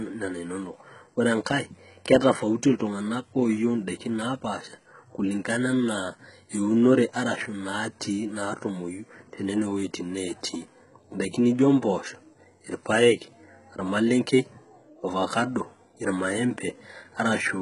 nena inonok. ore enkae, ketofauti iltunganak ooyieu idaikin napaasha, kulingana anaa eunore arashu idaikin natii, naatumoyu. tenen wuejitin neetii. idaikin naijo mpoosho, irpaek, ormalenkei, orfakado, irmaembe arashu